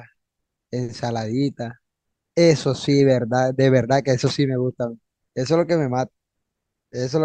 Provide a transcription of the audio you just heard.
ensaladita. Eso sí, verdad, de verdad que eso sí me gusta. a mí. Eso es lo que me mata. Eso es